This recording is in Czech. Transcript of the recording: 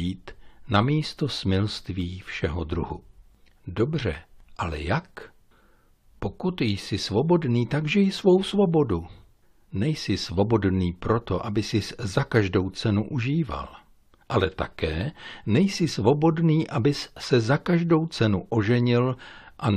být, na místo smilství všeho druhu. Dobře, ale jak? Pokud jsi svobodný, takže i svou svobodu. Nejsi svobodný proto, aby jsi za každou cenu užíval. Ale také nejsi svobodný, abys se za každou cenu oženil